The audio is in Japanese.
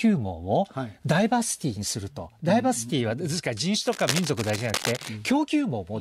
給網をダイバーシティにすると。はい、ダイバーシティは、ですから人種とか民族だけじゃなくて、うん、供給網も